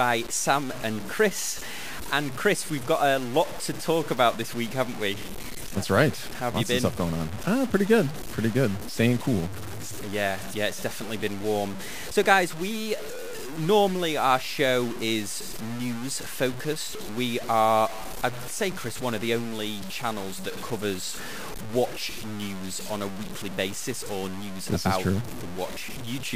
by Sam and Chris. And Chris, we've got a lot to talk about this week, haven't we? That's right. How have Lots you been? Of stuff going on. Ah, pretty good. Pretty good. Staying cool. Yeah, yeah, it's definitely been warm. So, guys, we uh, normally our show is news focused. We are, I'd say, Chris, one of the only channels that covers watch news on a weekly basis or news this about the watch YouTube